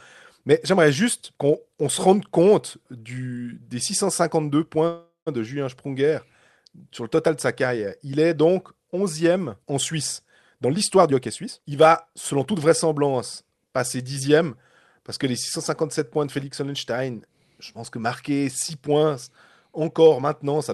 Mais j'aimerais juste qu'on se rende compte du, des 652 points de Julien Sprunger sur le total de sa carrière. Il est donc 11e en Suisse dans l'histoire du hockey suisse. Il va, selon toute vraisemblance, passer 10e parce que les 657 points de Félix Sonnenstein, je pense que marquer 6 points encore maintenant, ça